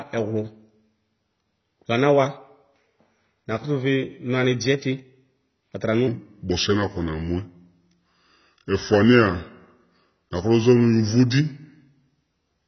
ɛvlo:la nawa, nakutuvi noanidieti otalanu kposoɛ naƒɔ namuɛ. Ɛfuaniɛa nakutuʒɔ nu Yovodi,